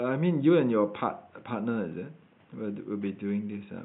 I mean you and your part~ partner is it will d~ will be doing this ah